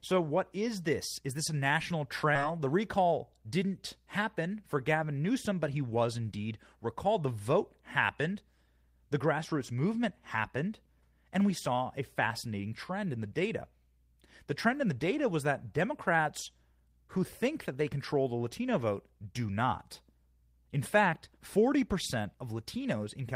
So, what is this? Is this a national trend? Well, the recall didn't happen for Gavin Newsom, but he was indeed recalled. The vote happened, the grassroots movement happened, and we saw a fascinating trend in the data. The trend in the data was that Democrats who think that they control the Latino vote do not. In fact, 40% of Latinos in